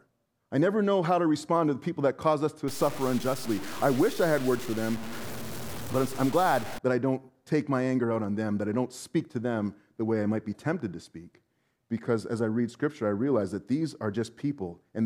I never know how to respond to the people that cause us to suffer unjustly. I wish I had words for them, but I'm glad that I don't take my anger out on them, that I don't speak to them the way I might be tempted to speak because as I read scripture, I realize that these are just people and